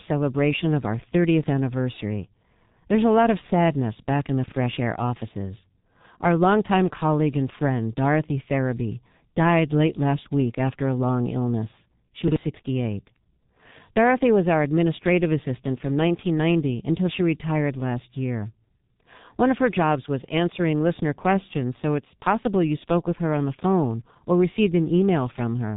celebration of our 30th anniversary, there's a lot of sadness back in the Fresh Air offices. Our longtime colleague and friend, Dorothy Ferebee, died late last week after a long illness. She was 68. Dorothy was our administrative assistant from 1990 until she retired last year. One of her jobs was answering listener questions, so it's possible you spoke with her on the phone or received an email from her.